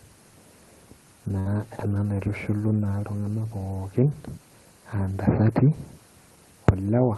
naa ena naitushuluni naa iltung'anak pookin, ah ntasati, olewa,